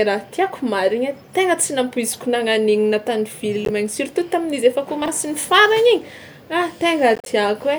raha tiàko marigna ai, tegna tsy nampoiziko nana an'igny natan'ny filma igny surtout tamin'izy efa kômansy ny farany igny, ha tegna tiàko ai,